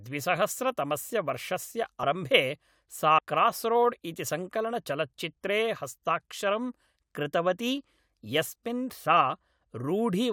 वर्षस्य आरम्भे सा क्रास्रोड् इति संकलनचलच्चित्रे हस्ताक्षरं कृतवती यस्मिन् सा